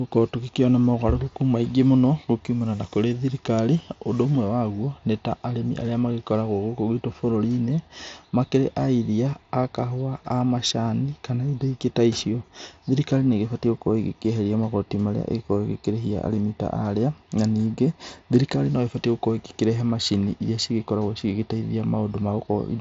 gũkorwo tũgĩkĩona mogarũrũku maingĩ mũno gũkiumana na kũrĩ thirikari. Ũndũ ũmwe waguo, nĩta arĩmi arĩa magĩkoragwo gũkũ gwitũ bũruri-inĩ, makĩrĩ a iria, a kahũa,a macani kana indo ingĩ ta icio, thirikari nĩ ĩgĩbatiĩ gũgĩkorwo ĩgĩkĩeheria magoti marĩa ĩgĩkoragwo ĩgĩkĩrĩhia arĩmi ta arĩa. Na ningĩ thirikari no ĩbatie gukorwo ĩkĩrehe macini iria cigĩkoragwo cigĩgĩteithia maũndũ magũkorwo indo